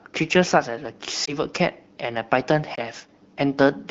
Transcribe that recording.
creatures such as a civet cat and a python have entered their